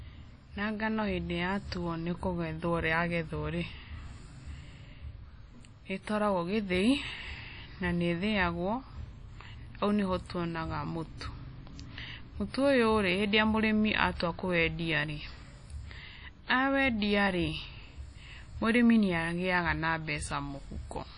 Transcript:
na ngano hĩndĩ yatuo ni kugethwo ĩragethwo rĩ ĩtwaragwo gĩthĩi na nĩ ĩthĩagwo. Hau nĩho twonaga mũtu. Mũtu ũyũ rĩ hĩndĩ ĩrĩa mũrĩmi atua kũwendia rĩ, awendia rĩ mũrĩmi nĩ agĩaga na mbeca mũhuko.